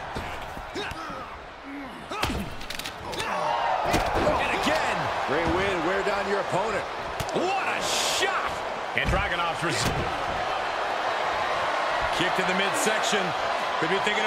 opponent. What a shot! And Dragunov's Kicked in the midsection. Could be thinking